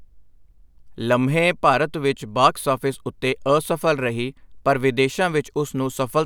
ਲਮਹੇ ਭਾਰਤ ਵਿੱਚ box office ਉੱਤੇ ਅਸਫਲ ਰਹੀ ਪਰ ਵਿਦੇਸ਼ਾਂ ਵਿੱਚ ਉਸ ਨੂੰ ਸਫਲਤਾ